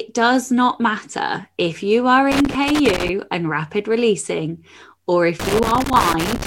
does not matter if you are in KU and rapid releasing or if you are wide